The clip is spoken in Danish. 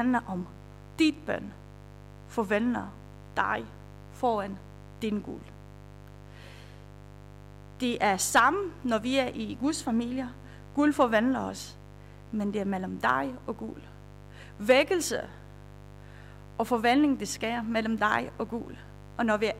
handler om dit bøn forvandler dig foran din guld. Det er sammen, når vi er i Guds familie. Guld forvandler os, men det er mellem dig og guld. Vækkelse og forvandling, det sker mellem dig og guld. Og når vi